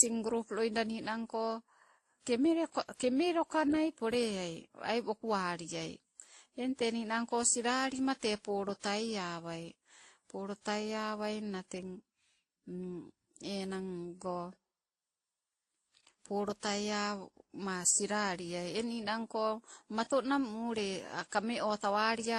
grup loida ninangko, kemeoi kemelokaina polleaii aii wokuu aliai. Eng tee ninangko sila alima tee polo taiawai, polo tai awainna teng, enang goo polo taiaama, sila aliai. Eng ninangko matonang mule aa kamme o tawaliainang